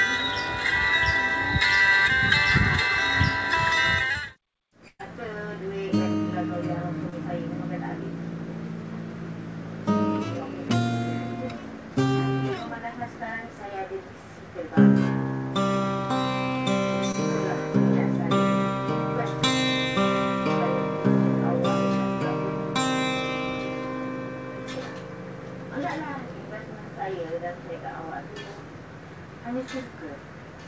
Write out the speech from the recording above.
saya di Bank. saya